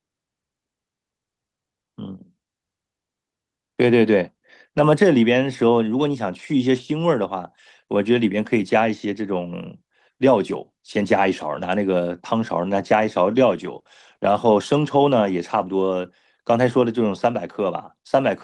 嗯，对对对，那么这里边的时候，如果你想去一些腥味儿的话，我觉得里边可以加一些这种料酒，先加一勺儿拿那个汤勺儿，那加一勺料酒，然后生抽呢也差不多，刚才说的这种三百克吧，三百克